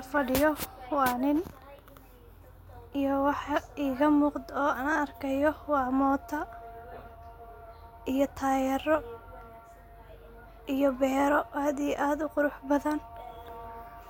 fadiyo iyo waxa iga muqda oo an arkaya waa moota iyo tayaro iyo beero aad iyo aad u qurux badan.